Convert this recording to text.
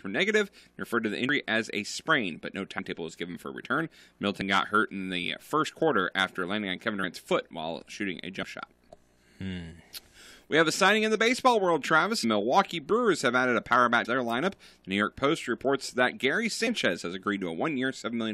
were negative and referred to the injury as a sprain, but no timetable was given for return. Middleton got hurt in the first quarter after landing on Kevin Durant's foot while shooting a jump shot. Hmm. We have a signing in the baseball world, Travis, Milwaukee Brewers have added a power bat their lineup. The New York Post reports that Gary Sanchez has agreed to a one year, $7 million